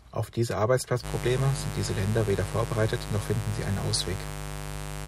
Auf diese Arbeitsplatzprobleme sind diese Länder weder vorbereitet, noch finden sie einen Ausweg.